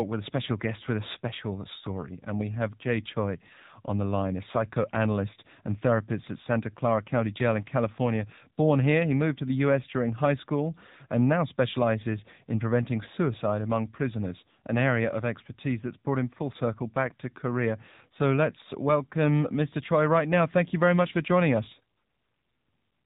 with a special guest with a special story, and we have Jay Choi on the line, a psychoanalyst and therapist at Santa Clara County Jail in California. Born here, he moved to the U.S. during high school, and now specialises in preventing suicide among prisoners, an area of expertise that's brought him full circle back to Korea. So let's welcome Mr. Choi right now. Thank you very much for joining us.